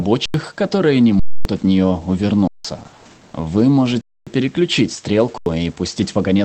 рабочих, которые не могут от нее увернуться. Вы можете переключить стрелку и пустить вагонетку